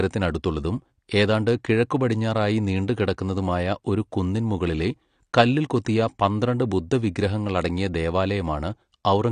നഗരത്തിനടുത്തുള്ളതും ഏതാണ്ട് കിഴക്കുപടിഞ്ഞാറായി നീണ്ടുകിടക്കുന്നതുമായ ഒരു കുന്നിൻമുകളിലെ, കല്ലിൽക്കൊത്തിയ പന്ത്രണ്ട് ബുദ്ധവിഗ്രഹങ്ങളടങ്ങിയ ദേവാലയമാണ്